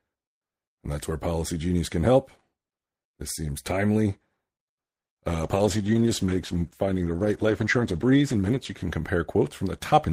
And that's where Policy Genius can help. This seems timely. Uh, Policy Genius makes finding the right life insurance a breeze. In minutes, you can compare quotes from the top